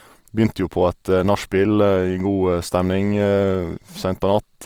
Begynte jo på et nachspiel i god stemning sent på natt.